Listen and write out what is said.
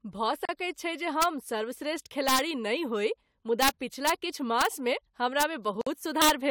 भऽ सकैत छै जे हम सर्वश्रेष्ठ खेलाड़ी नहि होइ मुदा पछिला किछु मास मे हमरा मे बहुत सुधार